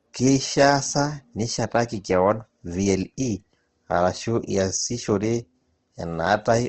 Keishaa sa nishetaki keon VLE arashu iasishore enaatai